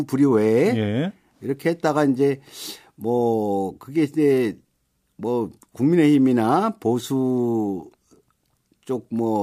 부류 외에 예. 이렇게 했다가 이제 뭐 그게 이제 뭐 국민의힘이나 보수 쪽 뭐